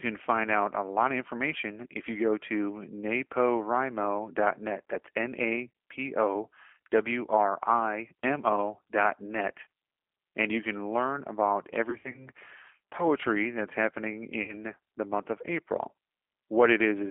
can find out a lot of information if you go to napowrimo.net. That's N A P O W R I M O.net. And you can learn about everything poetry that's happening in the month of April. What it is, is